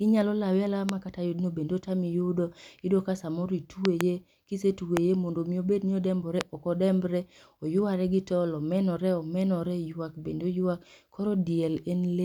,inyalo lawe alawa makata yudno be otami yudo. Iyudo ka samoro itweye, kisetweye mondo omii obed odembre okodembre oyware gi tol, omenore omenore ywak bende oywak. Koro diel en le